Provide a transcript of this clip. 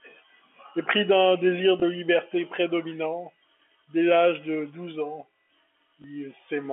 Épris d'un désir de liberté prédominant, dès l'âge de douze ans, ils